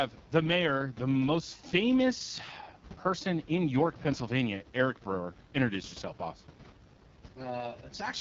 have the mayor, the most famous person in York, Pennsylvania, Eric Brewer. Introduce yourself, boss. Uh, that's actually